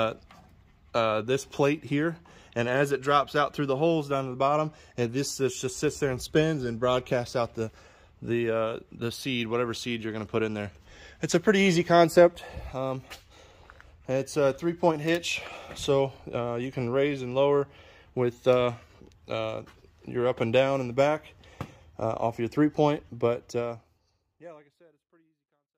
uh, this plate here. And as it drops out through the holes down to the bottom, and this, this just sits there and spins and broadcasts out the the uh, the seed, whatever seed you're going to put in there. It's a pretty easy concept. Um, it's a three-point hitch, so uh, you can raise and lower with uh, your up and down in the back off your three-point, but yeah, like I said, it's pretty easy concept